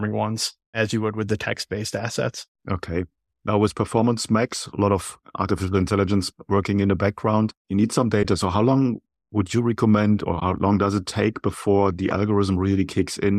ones as you would with the text based assets. Okay. Now, with Performance Max, a lot of artificial intelligence working in the background, you need some data. So, how long would you recommend, or how long does it take before the algorithm really kicks in